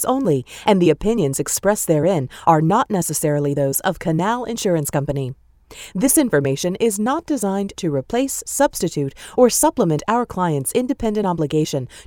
only, and the opinions expressed therein are not necessarily those of Canal Insurance Company. This information is not designed to replace, substitute, or supplement our client's independent obligation